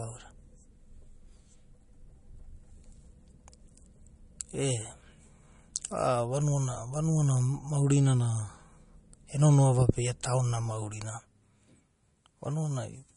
de e. E’a vanua na mausinana enonoa va be ia taun na mauri nana. Vamia nai